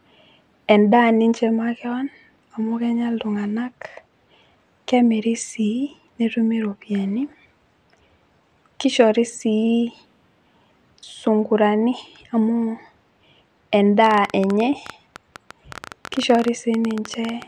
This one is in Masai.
endaa ninche makewan amu kenya iltung'anak, kemiri sii netumi ropiani, keishori sii sungurani amu endaa enye, keishori siininche